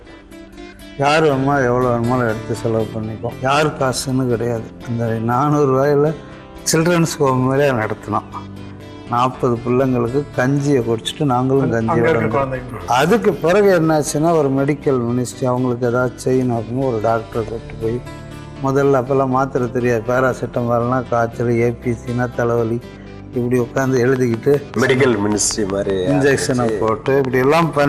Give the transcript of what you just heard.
யார் வேணுமோ எவ்வளோ வேணுமோ எடுத்து செலவு பண்ணிப்போம் யார் காசுன்னு கிடையாது அந்த நானூறுவாயில் சில்ட்ரன்ஸ் ஹோம் மாதிரியே நடத்தினோம் நாற்பது பிள்ளைங்களுக்கு கஞ்சியை குடிச்சிட்டு நாங்களும் கஞ்சி அதுக்கு பிறகு என்னாச்சுன்னா ஒரு மெடிக்கல் மினிஸ்ட்ரி அவங்களுக்கு எதாவது செய்யணும் அப்படின்னு ஒரு டாக்டரை கூப்பிட்டு போய் முதல்ல அப்போல்லாம் மாத்திரை தெரியாது பேராசிட்டமால்னால் காய்ச்சல் ஏபிசினா தலைவலி இப்படி உட்காந்து எழுதிக்கிட்டு மெடிக்கல் மினிஸ்ட்ரி மாதிரி இன்ஜெக்ஷனை போட்டு இப்படி எல்லாம்